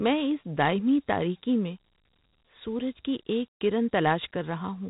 میں اس دائمی تاریکی میں سورج کی ایک کرن تلاش کر رہا ہوں۔